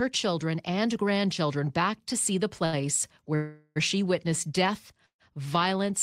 her children and grandchildren back to see the place where she witnessed death, violence,